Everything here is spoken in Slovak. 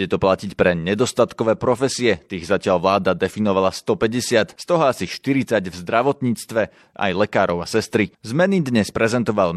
to platiť pre nedostatkové profesie, tých zatiaľ vláda definovala 150, z toho asi 40 v zdravotníctve, aj lekárov a sestry. Zmeny dnes prezentoval